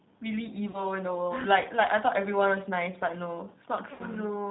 really evil in the world like like I thought everyone was nice but no it's not true